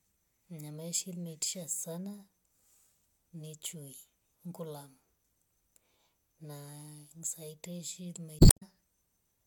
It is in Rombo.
Mnyama eshirima eitihsa sana ni chui nkulam na nsaiktesh